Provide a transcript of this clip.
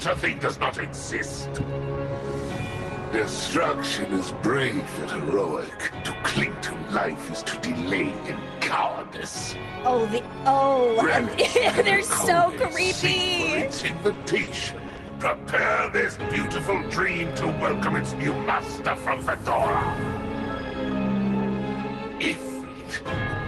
a thing does not exist. Destruction is brave and heroic. To cling to life is to delay in cowardice. Oh, the oh, they're so creepy. Its invitation. Prepare this beautiful dream to welcome its new master from Fedora. Ifrit